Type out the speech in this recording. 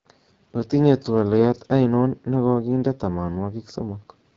otinye twolyot ainon negoginde tomonwogik somok